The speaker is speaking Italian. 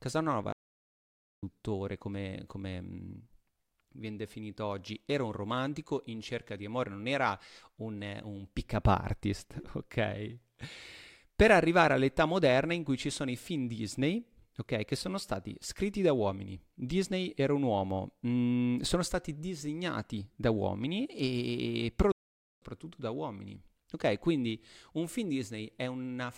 Casanova seduttore come, come mh, viene definito oggi, era un romantico in cerca di amore, non era un, un pick-up artist, ok? Per arrivare all'età moderna in cui ci sono i film Disney, ok? Che sono stati scritti da uomini. Disney era un uomo, mm, sono stati disegnati da uomini e prodotti soprattutto da uomini. Ok, quindi un film Disney è una